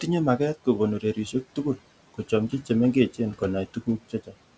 Kitinyei maket kokon ureriosiek tugul kochamci chemengech konai tuguk chechang